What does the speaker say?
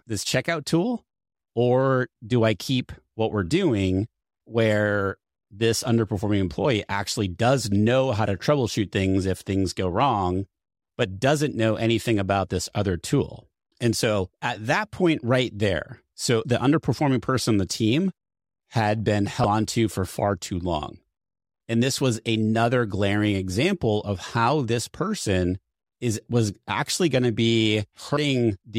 this checkout tool? Or do I keep what we're doing where this underperforming employee actually does know how to troubleshoot things if things go wrong, but doesn't know anything about this other tool. And so at that point right there, so the underperforming person on the team had been held onto for far too long. And this was another glaring example of how this person is was actually going to be hurting